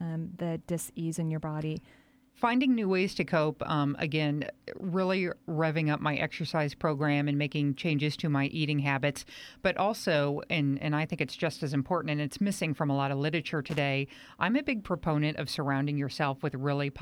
um, the disease in your body finding new ways to cope. Um, again, really revving up my exercise program and making changes to my eating habits, but also, and and I think it's just as important, and it's missing from a lot of literature today. I'm a big proponent of surrounding yourself with really